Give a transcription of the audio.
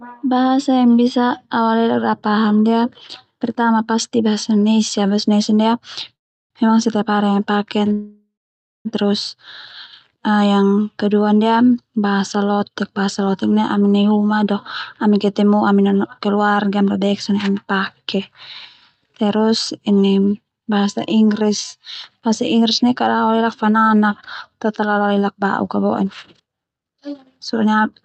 Bahasa yang bisa au alelak dan au paham ndia pertama pasti bahasa Indonesia, bahasa Indonesia ndia memang setiap hari ami paken. Terus yang kedua ndia bahasa lotek, bahasa lotek ndia ami nai uma do ami ketemu ami nanoanam keluarga no bek sone ami pake. Terus bahasa inggris, bahasa inggris ndia ka'da au alelak fananak soalnya